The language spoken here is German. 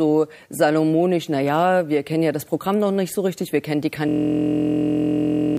so salomonisch, na ja, wir wir kennen ja das Programm noch nicht so richtig, wir kennen die Kandidaten